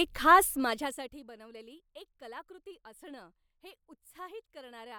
खास माझ्यासाठी बनवलेली एक कलाकृती असणं हे उत्साहित करणारं